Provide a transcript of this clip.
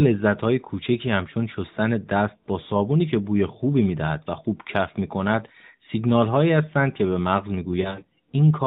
لذت های کوچکی همچون شستن دست با صابونی که بوی خوبی میدهد و خوب کف می کند سیگنال هایی هستند که به مغز میگویند این کار